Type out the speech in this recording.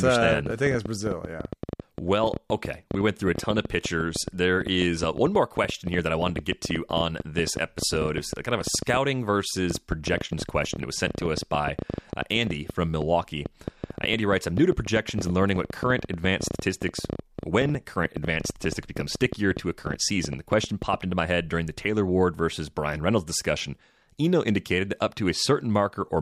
I uh, understand. Uh, I think that's Brazil. Yeah. Well, okay. We went through a ton of pictures. There is uh, one more question here that I wanted to get to on this episode. It's kind of a scouting versus projections question. It was sent to us by uh, Andy from Milwaukee. Uh, Andy writes I'm new to projections and learning what current advanced statistics when current advanced statistics become stickier to a current season, the question popped into my head during the Taylor Ward versus Bryan Reynolds discussion. Eno indicated that up to a certain marker or